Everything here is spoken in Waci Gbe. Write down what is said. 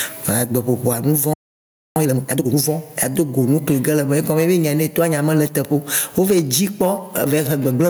Kpoa gbeƒoƒoa nuvɔ̃ ye le eme, ya dogo nu vɔ̃, ya dogo nu kli gã ye le eme, egɔme ye be nya yi ne etɔa, nya mele eteƒe o. Wo va yi dzi kpɔ eva yi he gbegble